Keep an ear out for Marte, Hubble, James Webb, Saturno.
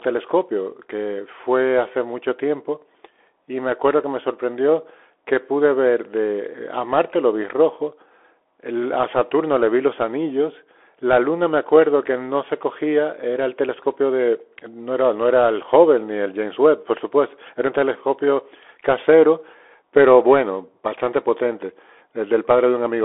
telescopio, que fue hace mucho tiempo, y me acuerdo que me sorprendió que pude ver de, eh, a Marte lo vi rojo, el- a Saturno le vi los anillos. La luna me acuerdo que no se cogía, era el telescopio de, no era, no era el Hubble ni el James Webb, por supuesto, era un telescopio casero, pero bueno, bastante potente, el del padre de un amigo